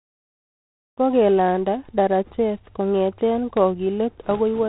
Kesir ko kelanda darachet kongete kakilet agoi